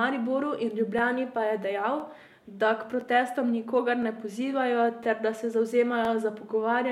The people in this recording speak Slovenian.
Mariboru in Ljubljani pa je dejal, da k protestom nikogar ne pozivajo ter da se zavzemajo za pogovarjanje,